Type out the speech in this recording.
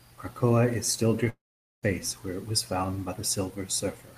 Krakoa is still drifting space where it was found by the Silver Surfer.